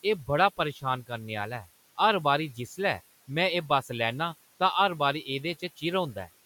एह् बड़ा परेशान करने आह्‌ला ऐ! हर बारी जिसलै में एह् बस्स लैन्नां, तां हर बारी एह्दे च चिर होंदा ऐ।